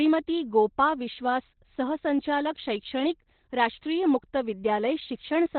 श्रीमती गोपा विश्वास सहसंचालक शैक्षणिक राष्ट्रीय मुक्त विद्यालय शिक्षण